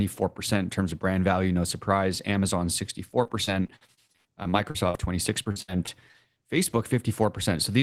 74% in terms of brand value, no surprise. Amazon 64%, uh, Microsoft 26%, Facebook 54%. So these